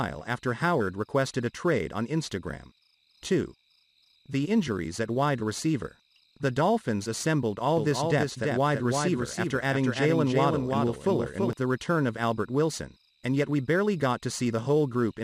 while after Howard requested a trade on Instagram. 2. The injuries at wide receiver. The Dolphins assembled all this depth at wide receiver after adding Jaylen Waddle and Will Fuller and with the return of Albert Wilson, and yet we barely got to see the whole group in